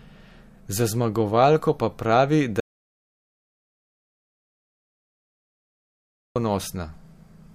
Za zmagovalko pa pravi, ponosna.